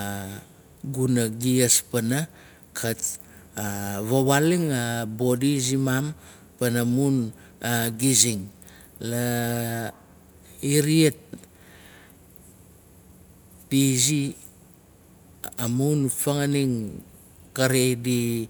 guna gias pana. kaf fawaaling a bodi. Simaam. pana mun gizing. La inat di zi. amu fanganing kari.